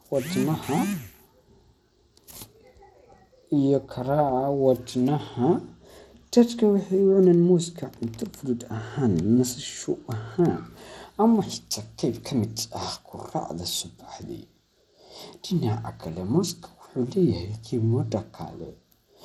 watnaha iyo karaa watnaha dadka waxa u nanacan mooska cunta futhut ahaan amah qeeb kamit aah qoracdaa subaxdhi. Dinaca Kali mooska waxu leeyahay qiima daqale